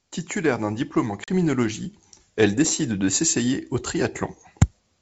Titulaire d'un diplôme en criminologie, elle décide de s'essayer au triathlon.